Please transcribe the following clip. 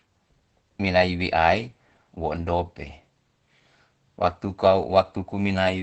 wina wi ai wo endo pe waktu kau waktu ku wina wi